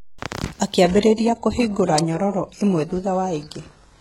Akĩambĩrĩria kũhingũra nyororo ĩmwe thutha wa ĩngĩ.